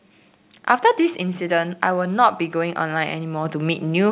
after this incident I will not be going online any more to meet new